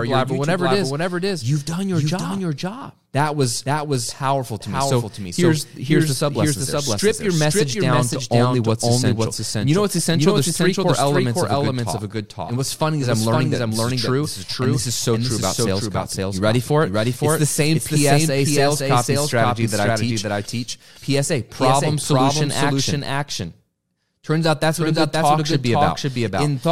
or your YouTube live or whatever it is, you've done your job. That was powerful to me. So here's here's the sub lessons there. Strip your message down to only what's essential. And you know what's essential? There's three core elements of a good talk. And what's funny is I'm learning that this is true, and this is so true about sales copy. You ready for it? It's the same PSA sales copy strategy that I teach. PSA, problem, solution, action. Turns out that's what a good talk should be about.